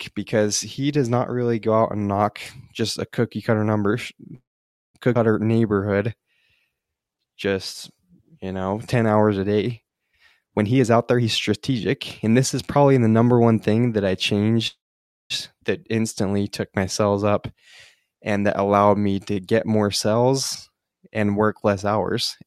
because he does not really go out and knock just a cookie cutter number cookie cutter neighborhood just, you know, 10 hours a day when he is out there, he's strategic. And this is probably the number one thing that I changed that instantly took my cells up and that allowed me to get more cells and work less hours.